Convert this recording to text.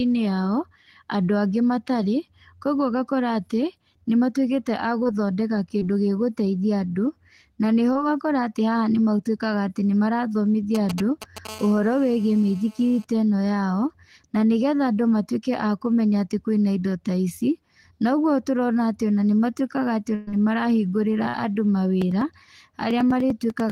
yao, andũ angĩ matarĩ. Koguo ũgakora atĩ nĩ matuĩkĩte a gũthondeka kĩndũ gĩgũteithia andũ, na nĩho ũgakora atĩ nĩmatwĩkaga atĩ nĩ marathomithia ũhoro wĩgiĩ mĩithikiri ta ĩno yao. Na nĩgetha andũ matuĩke a kũmenya atĩ kwĩna indo ta ici. Noguo tũrona atĩ ona nĩ matuĩkaga atĩ ona nĩ marona marahingũĩra andũ mawĩra, arĩa matuĩkaga